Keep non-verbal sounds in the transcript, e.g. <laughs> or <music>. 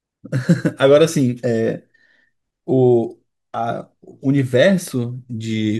<laughs> Agora sim, é, o, a- o universo de